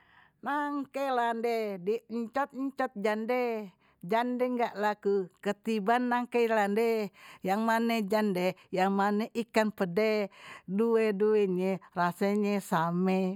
nangke lande di encot encot jande, jande ga laku ketiban nangke lande, yang mane jande yang mane ikan pede due duenya rasenye same